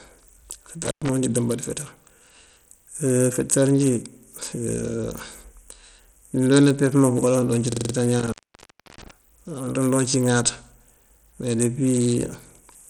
mom injí dëmbaţ ifeţar de; dëmbaţ ifeţar injí nindooni pepëmob kaloŋ adoon cíţañ ñáan namënţ nuŋ doon cí ŋáan me dëpú